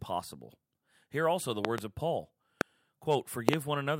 impossible. Hear also the words of Paul quote, Forgive one another